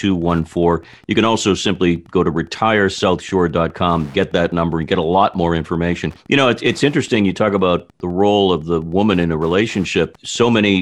4214. You can also simply go to retiresouthshore.com, get that number, and get a lot more information. You know, it's, it's interesting. You talk about the role of the woman in a relationship. So many